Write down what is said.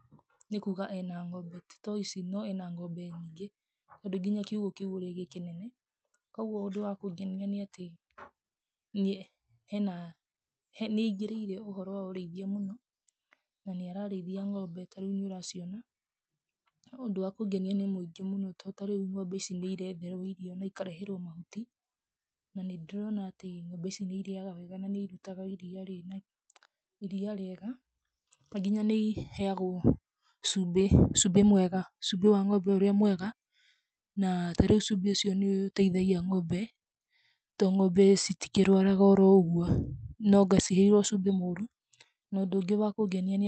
nĩ kuga ena ng'ombe tũtoĩ ici no ena ng'ombe nyingĩ tondũ nginya ũrĩa kiũgũ kĩu gĩ kĩnene. Koguo ũndũ wa kũngenia nĩ atĩ nĩ aingĩríĩre ũhoro wa ũrĩithia mũno na nĩ ararĩithia ng'ombe ta rĩu nĩ ũraciona. Ũndũ wa kũngenia nĩ mũingĩ mũno to tarĩu ng'ombe ici nĩ iretherwo irio na ikareherwo mahuti, na nĩndĩrona atĩ ng'ombe ici nĩ irĩaga wega na nĩ irutaga iria rĩna, iria rĩega na nginya nĩ iheagwo cumbĩ, cumbĩ mwega, cumbĩ wa ng'ombe ũrĩa mwega, na tarĩu cumbĩ ũcio nĩ ũteithagia ng'ombe to ng'ombe citikĩrwaraga oroũguo, nonga ciheirwo cumbĩ mũũru. No ũndũ ũngĩ wa kũngenia nĩ